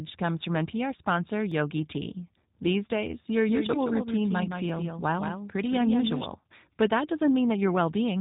comes from NPR sponsor Yogi Tea. These days, your usual routine might feel, well, pretty unusual, but that doesn't mean that your well being